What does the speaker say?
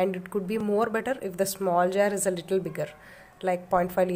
and it could be more better if the small jar is a little bigger like 0.5